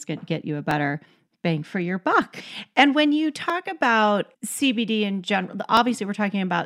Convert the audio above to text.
going to get you a better bang for your buck. And when you talk about CBD in general, obviously we're talking about